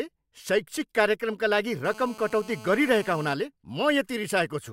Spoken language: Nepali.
शैक्षिक कार्यक्रमका लागि रकम कटौती गरिरहेका हुनाले म यति रिसाएको छु।